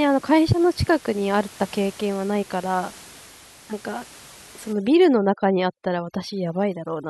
あの会社の近くにあった経験はないから、なんか、そのビルの中にあったら私やばいだろうな